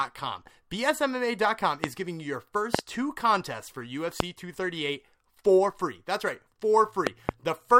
BSMMA.com is giving you your first two contests for UFC 238 for free. That's right, for free. The first